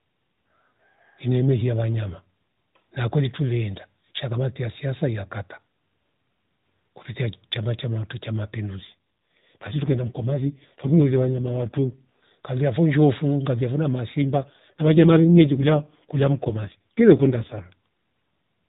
inyemehia vanyama na kweli tulienda shakamatia siasa ya kata kupitia chama chamutu cha mapinduzi tukaenda mkomazi furulu meziwe wanyama wato kazi ya fonzshofu ngalia funa masimba na wanyama vengi chungula kula mkomazi kile kunda sana